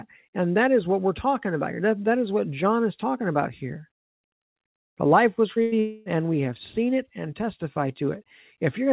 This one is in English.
And that is what we're talking about here. That, that is what John is talking about here. The life was revealed, and we have seen it and testify to it. If you're